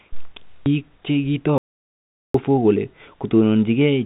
biik che kitou 8-4-4 kole kotononjigei